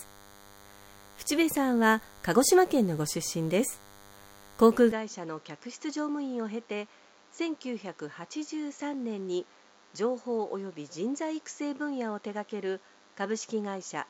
淵部さんは鹿児島県のご出身です航空会社の客室乗務員を経て1983年に情報及び人材育成分野を手掛ける株式会社